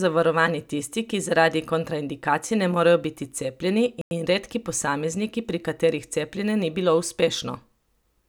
zavarovani tisti, ki zaradi kontraindikacij ne morejo biti cepljeni, in redki posamezniki, pri katerih cepljenje ni bilo uspešno.